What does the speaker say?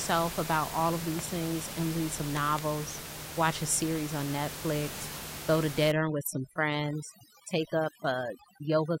yourself about all of these things and read some novels, watch a series on Netflix, go to dinner with some friends, take up a yoga